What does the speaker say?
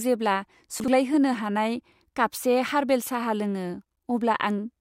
जेब्ला सुग्लायहोनो हानाय कापसे हारबेल साहा लोङो अब्ला आं